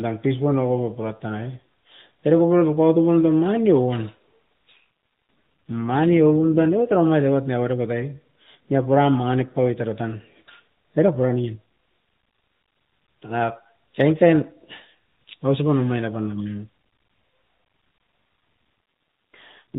pispun nogogo pura tai. Era nongo nu kuatupo ta mani rou uan, mani rou uan tan noit tara omait ne oropatai, nia puram mangi nip oit era tan. Erap uruain nian erap ainten, korosipa na omaira pan a meon.